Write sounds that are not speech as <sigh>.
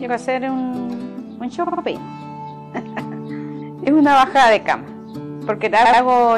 Quiero hacer un, shopping. <laughs> es una bajada de cama, porque hago